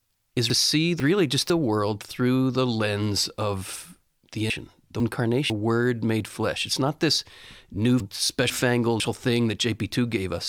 is really just to see the world through the lens of the incarnation, the Word made flesh. It's not this newfangled special thing that JP2 gave us.